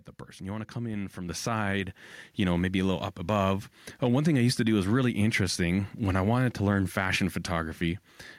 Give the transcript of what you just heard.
the person you want to come in from the side you know maybe a little up above oh, one thing i used to do was really interesting when i wanted to learn fashion photography